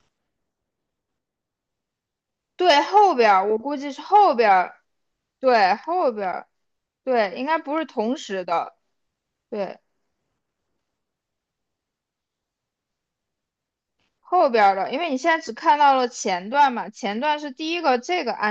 对，后边儿我估计是后边儿，对，后边儿，对，应该不是同时的，对，后边儿的，因为你现在只看到了前段嘛，前段是第一个，这个暗